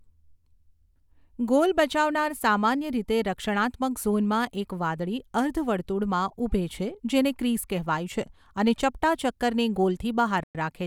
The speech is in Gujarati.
ગોલ બચાવનાર સામાન્ય રીતે રક્ષણાત્મક ઝોનમાં એક વાદળી, અર્ધ વર્તુળમાં ઊભો રહે છે જેને ક્રિઝ કહેવાય છે અને ચપટા ચક્કરને ગોલથી બહાર રાખે